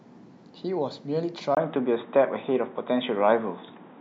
he was merely trying to be A step ahead of potential rivals